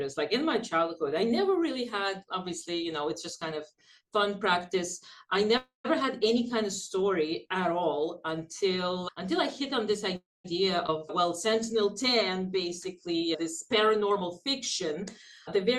like in my childhood. I never really had, obviously, you know, it's just kind of fun practice. I never had any kind of story at all until until I hit on this idea of well, Sentinel 10, basically this paranormal fiction. The very